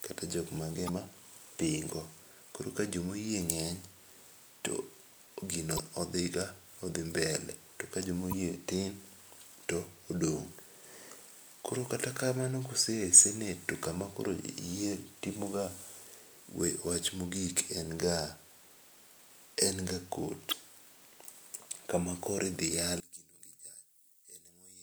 kata jo mage ma dhi go koro ka jo ma oyie ng'eny to gino odhi ga odhi mbele. To ka jo ma oyie tin to odong. Koro kata kamano ka ose ya e senate to kama koro timo ga wach ma ogik en ga en ga court kama koro idhi yal gino gi judge en ema koro